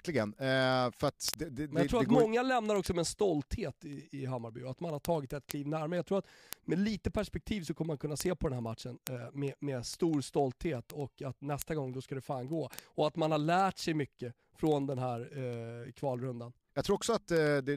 Verkligen. Eh, för att det, det, Men jag tror att går... många lämnar också med en stolthet i, i Hammarby och att man har tagit ett kliv närmare. Jag tror att med lite perspektiv så kommer man kunna se på den här matchen eh, med, med, stor stolthet och att nästa gång då ska det fan gå. Och att man har lärt sig mycket från den här eh, kvalrundan. Jag tror också att eh, det,